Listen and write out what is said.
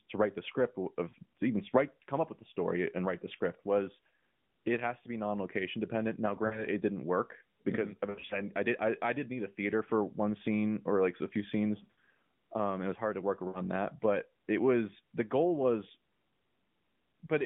to write the script of to even write come up with the story and write the script was it has to be non-location dependent. Now, granted, it didn't work because mm-hmm. eventually I, I did I, I, did need a theater for one scene or like a few scenes. Um, it was hard to work around that, but it was the goal was, but